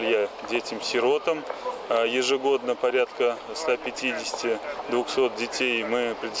жилья детям-сиротам. Ежегодно порядка 150-200 детей мы